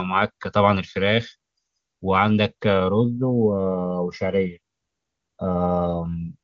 معاك طبعا الفراخ وعندك آه، رز و- وشعريه آم،